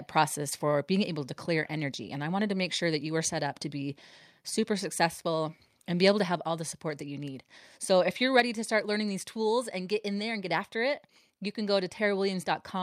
process for being able to clear energy. And I wanted to make sure that you were set up to be super successful and be able to have all the support that you need. So if you're ready to start learning these tools and get in there and get after it, you can go to tarawilliams.com